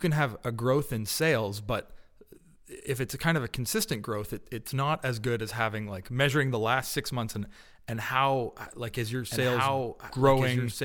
can have a growth in sales but if it's a kind of a consistent growth, it, it's not as good as having like measuring the last six months and and how like is your sales growing